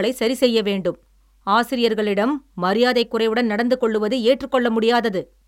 சரிசெய்ய வேண்டும், ஆசிரியர்களிடம் மரியாதைக்குறைவுடன் நடந்து கொள்ளுவது ஏற்றுக்கொள்ள முடியாதது